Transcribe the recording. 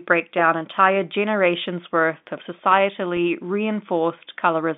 break down entire generations worth of societally reinforced colorism